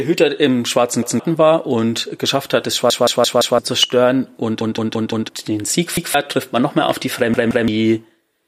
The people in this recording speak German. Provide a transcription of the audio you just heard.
Hüter im Schwarzen Garten war und geschafft hat, das Schwarze Herz eben zu zerstören und im Turm den Sieg feiert, trifft man noch mehr auf die Fremde, die